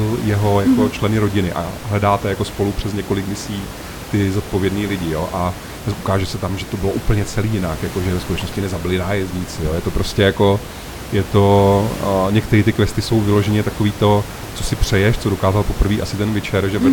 jeho jako mm-hmm. členy rodiny a hledáte jako spolu přes několik misí ty zodpovědný lidi, jo, a ukáže se tam, že to bylo úplně celý jinak, jako že ve skutečnosti nezabili nájezdníci, jo, je to prostě jako je to, některé ty questy jsou vyloženě takový to, co si přeješ, co dokázal poprvé asi ten večer, že mhm.